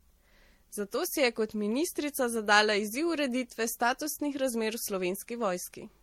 Zato si je kot ministrica zadala izziv ureditve statusnih razmer v Slovenski vojski.